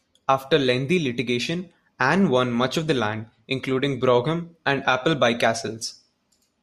After lengthy litigation Anne won much of the land, including Brougham and Appleby castles.